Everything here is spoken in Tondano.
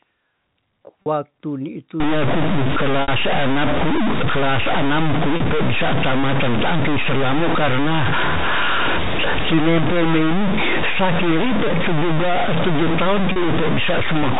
kuak tuni ih tuniyaku kukelas seanapku kelas anam kuri pe bisa tamatan taangkei selamo karna tinempo meimi sakiripe tuju bla eh tuju taon ke depe bisa semekolah